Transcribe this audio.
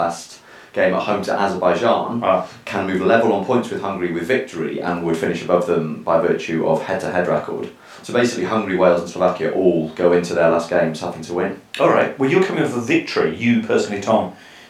last game at home to Azerbaijan, ah. can move level on points with Hungary with victory and would finish above them by virtue of head to head record. So basically, Hungary, Wales, and Slovakia all go into their last games having to win. All right. Well, you're coming off a victory, you personally, Tom.